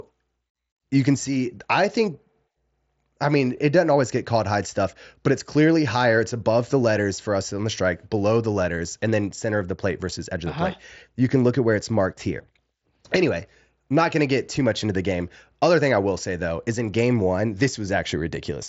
you can see. I think. I mean, it doesn't always get called hide stuff, but it's clearly higher. It's above the letters for us on the strike, below the letters, and then center of the plate versus edge of the uh-huh. plate. You can look at where it's marked here. Anyway, not going to get too much into the game. Other thing I will say though is in game one, this was actually ridiculous.